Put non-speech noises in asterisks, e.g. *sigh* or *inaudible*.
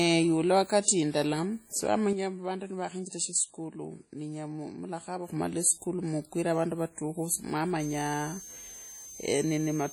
yula wakati indala si wamanya vandu nivakhenjira she skulu wakati ninyinji muakhava khumala eskulu mukwire avandu vatukhu si mwamanyaa *hesitation* nini